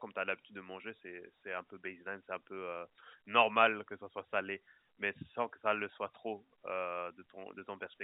comme tu as l'habitude de manger, c'est c'est un peu baseline, c'est un peu, heu, normal que ça soit salé, mais sans que ça le soit trop, heu, de ton de ton perspective.